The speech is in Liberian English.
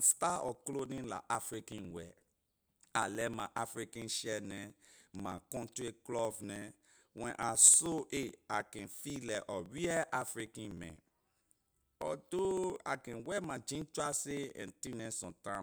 style of clothing la african wear I like my african shirt neh my country cloth neh when I sew a I can feel like a real african man although I can wear my jean trousers and thing neh sometime